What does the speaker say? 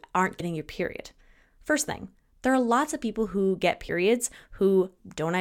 aren't getting your period. First thing, there are lots of people who get periods who don't